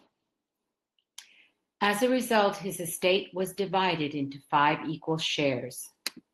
As a result his estate was divided into five equal shares.